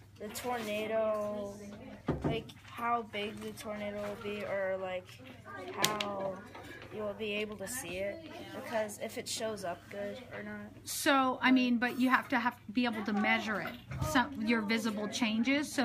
the tornado, like how big the tornado will be, or like how you will be able to see it because if it shows up good or not. So I mean, but you have to have be able to measure it. Some your visible changes. So